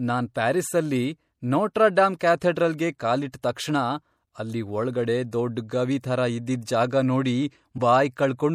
ನಾನ್ ಪ್ಯಾರಿಸ್ಸಲ್ಲಿ, Notre Dame ಕ್ಯಾಥೆಡ್ರಲ್ಗೆ ಕಾಲಿಟ್ಟ್ ತಕ್ಷಣ ಅಲ್ಲಿ ಒಳ್ಗಡೆ ದೊಡ್ಡ್ ಗವಿ ಥರ ಇದ್ದಿದ್ ಜಾಗ ನೋಡಿ ಬಾಯ್ಕಳ್ಕೊಂಡ್